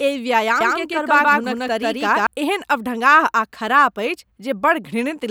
एहि व्यायामकेँ करबाक हुनक तरीका एहेन अवढङ्गाह आ खराब अछि जे बड़ घृणित